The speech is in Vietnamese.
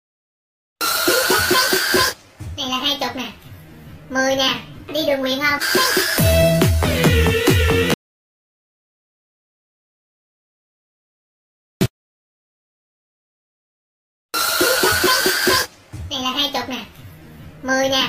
này là hai chục nè mười nè đi đường nguyện không? này là hai chục nè mười nè